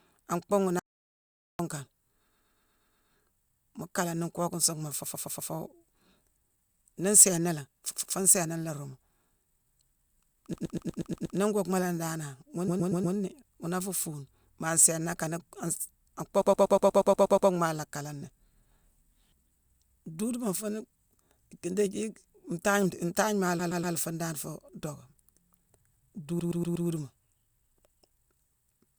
an bhuungh ghune na fuunkane mu kaala ni nkookh nsuunghma foo-nii nsééna léé, foo nsééna nlaa ruumu. Nii nkuuckma la ni danane ghune na afuu fuune. Ma nsééna nkane-an- an bhuungh ma la akaalani. Duuduma fune-ki-ndiji-ntangne-ntanghne maala fune dan fuu docka, duuduma.